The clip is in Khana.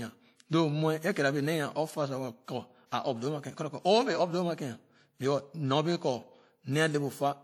dɔ nwe é kereabee nee a ɔp fa sa kɔ kɔ a ɔp doo ana kèn kɔ o bee ɔp doo ama kèn because nyor be kɔ nee a le bu fa